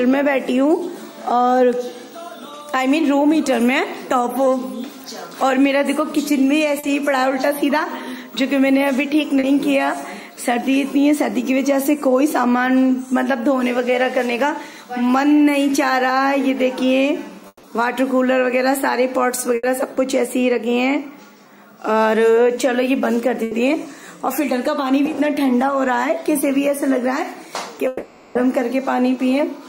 में बैठी हूँ और I I mean mean, room heater में टॉप और मेरा देखो किचन भी ऐसे ही पड़ा उल्टा सीधा जो कि मैंने अभी ठीक नहीं किया सर्दी इतनी है सर्दी की वजह से कोई सामान मतलब धोने वगैरह करने का मन नहीं चाह रहा ये देखिए वाटर कूलर वगैरह सारे पॉट्स वगैरह सब कुछ ऐसे ही रखे हैं और चलो ये बंद कर देती है और फिल्टर का पानी भी इतना ठंडा हो रहा है कि इसे भी ऐसा लग रहा है कि गर्म करके पानी पिए